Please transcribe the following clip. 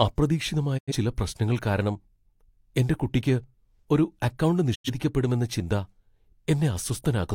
അപ്രതീക്ഷിതമായ ചില പ്രശ്നങ്ങൾ കാരണം എന്റെ കുട്ടിക്ക് ഒരു അക്കൗണ്ട് നിഷേധിക്കപ്പെടുമെന്ന ചിന്ത എന്നെ അസ്വസ്ഥനാക്കുന്നു.